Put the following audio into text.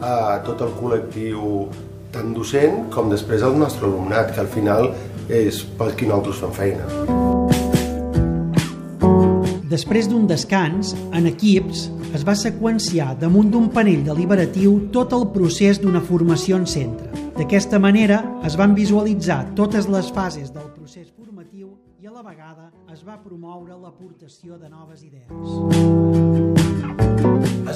a tot el col·lectiu tant docent com després al nostre alumnat, que al final és pel qui nosaltres fem feina. Després d'un descans, en equips, es va seqüenciar damunt d'un panell deliberatiu tot el procés d'una formació en centre. D'aquesta manera, es van visualitzar totes les fases del procés formatiu i a la vegada es va promoure l'aportació de noves idees. A